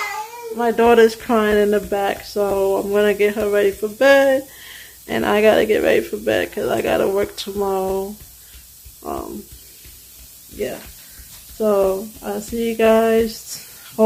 My daughter's crying in the back, so I'm gonna get her ready for bed, and I gotta get ready for bed because I gotta work tomorrow. Um, yeah. So I'll see you guys